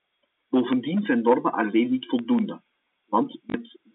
Bovendien zijn normen alleen niet voldoende, want met